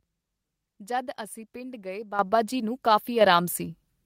ਜਦ ਅਸੀਂ ਪਿੰਡ ਗਏ ਬਾਬਾ ਜੀ ਨੂੰ ਕਾਫ਼ੀ ਆਰਾਮ ਸੀ.